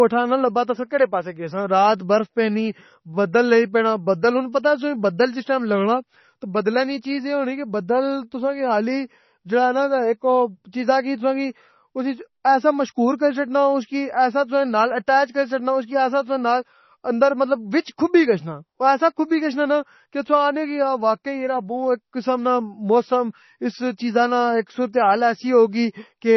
کوٹھا نا لبھا تے اساں کہڑے پاسے گیساں رات برف پینی ،بادل لئی پینا بادل ہن پتا توساں کی بادل جس ٹائم لہورنا طے بدلاں نی چیز اے ہونی کے بادل توسااں کی حالی جہرا نا ایک او چیز آگئی توساں کی اُس اِچ ایسا مشکور کری چھڈنا، اس کی ایسا توساں نے نال اٹیچ کری چھڈنا ، اس کی ایسا تُسا نال اندر مطلب وچ کھوبی غچنا، اور ایسا خوبی غچنا نا کی تُساں انائی کی واقعی نا باؤں ایک قسم نا موسم اس چیزاں نا -صوراتحال ایسی ہو گئی کے